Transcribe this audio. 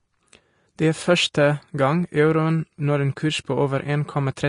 Det er første gang euroen når en kurs på over 1,39